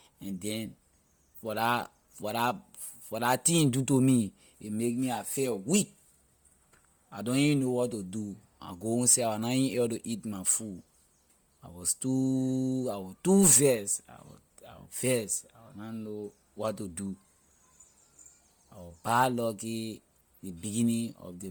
and then for la for la for la thing he do to me a make me I felt weak I don’t even know what to do I go home seh I was na even able to eat my food I was too I was too vex I was I was vex I was na know what to do I was bad lucky ley beginning of the